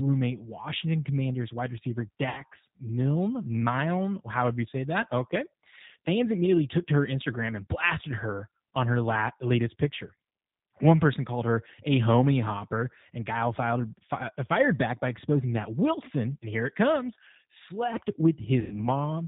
roommate, Washington Commanders wide receiver Dax Milne, Milne, however you say that. Okay. Fans immediately took to her Instagram and blasted her on her la- latest picture. One person called her a homie hopper, and Guile filed, fi- fired back by exposing that Wilson, and here it comes, slept with his mom's